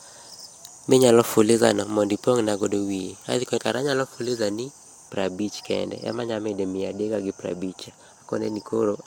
mi inyalo fuliza no mondo ipong' na wiye to adhi kone kara anyalo fuliza ni piero abich kende e ma anyamedo e mia adega gi piero abich ni. Akone ni koro